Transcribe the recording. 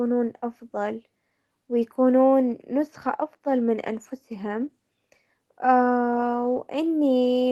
يكونون افضل ويكونون نسخة افضل من انفسهم، واني